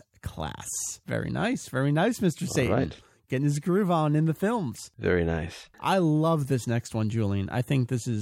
class. Very nice, very nice, Mr. Satan getting his groove on in the films. Very nice. I love this next one, Julian. I think this is